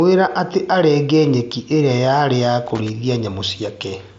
atĩ arenge nyeki ĩrĩa yarĩ ya kũrĩithia nyamũ ciake.